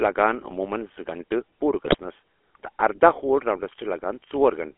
لَگان عموٗمَن زٕ گھنٛٹہٕ پوٗرٕ گژھَنَس تہٕ ارداہ ہول راؤنڈَس چھِ لَگان ژۄر گھنٛٹہٕ